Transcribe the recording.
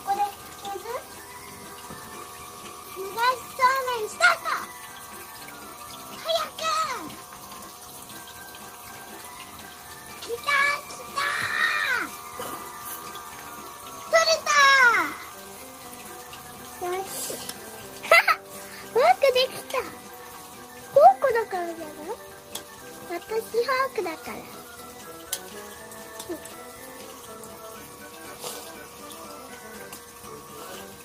めん早くたた取れたよし できたじゃない私フォークだから